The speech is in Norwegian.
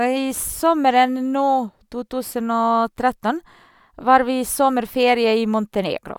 I sommeren nå, to tusen og tretten, var vi sommerferie i Montenegro.